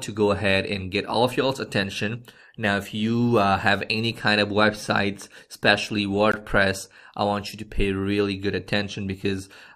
to go ahead and get all of y'all's attention. Now, if you uh, have any kind of websites, especially WordPress, I want you to pay really good attention because